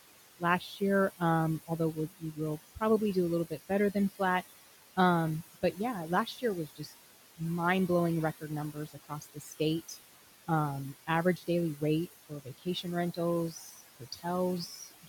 last year. Um, although we'll, we will probably do a little bit better than flat. Um, but yeah, last year was just mind blowing record numbers across the state. Um, average daily rate for vacation rentals, hotels,